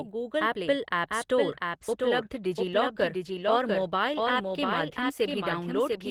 Google play, Apple app store, उपलब्ध डिजीलॉकर और mobile app के माध्यम से भी डाउनलोड